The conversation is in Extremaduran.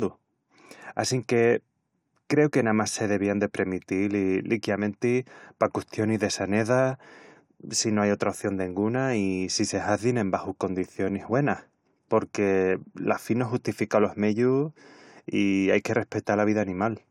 Assinque creu que namás se devían de premitil, i liquiamenti pa custionis de saneza, si no ai otra oción denguna i si se hazin embaxu condicionis güenas porque la fin no justifica los meyus i ai que respetal la vida animal.